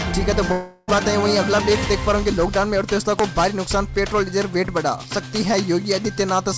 है ठीक है तो बात है वही अगला डेट देख पा रहे लॉकडाउन में अर्थव्यवस्था को भारी नुकसान पेट्रोल डीजल वेट बढ़ा सकती है योगी आदित्यनाथ